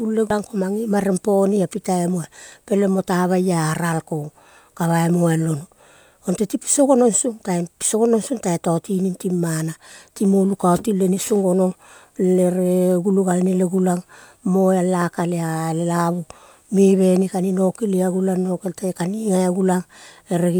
le gulang ko mange moial ono. Konteti piso gonong song taimp. Piso gonong song tai tatining timana. Timo lukauti lene song gonong song tai tatining timana. Timo lukauti lene song gonong le ore gulo galne le gulang moal akale alelavu meve ne kane nokele a gulang. Nokel te kaninga agulang ere